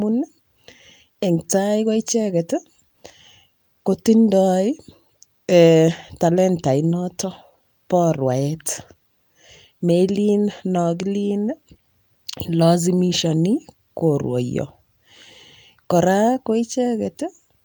amun eng' tai ko icheket ko tindoi talentait noto bo rwaet melin no kilin ilazimishani korwoiyo kora ko icheket